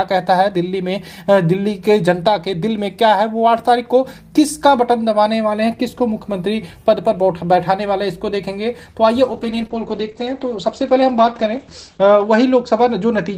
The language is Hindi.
कहता है दिल्ली में दिल्ली के जनता के के दिल में क्या है वो आठ तारीख को किसका बटन दबाने वाले हैं किसको मुख्यमंत्री पद पर बैठाने वाले इसको देखेंगे तो आइए ओपिनियन पोल को देखते हैं तो सबसे पहले हम बात करें वही लोकसभा जो नतीजे